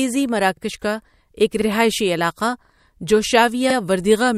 مراکش کا ایک رہائشی علاقہ جو شاویہ وردیغہ